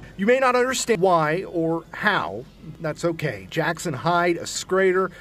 You may not understand why or how, that's okay. Jackson Hyde, a sixth grader